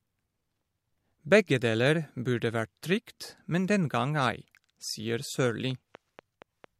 Begge deler burde vært trygt , men den gang ei, sier Sørli.